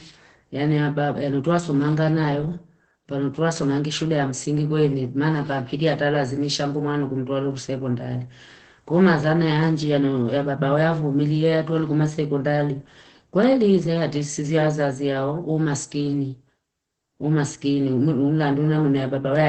yani ababa twasumanaga nayo pano twasomangi shule ya msingi kweli mana pampiki atalazimisha mbumwanu kutalu sekondari kwaiyo na zani anjianu yababa ya vumilia ya tole sekondari kweli zati si ziya za azazi yao umasikini, umasikini ubaba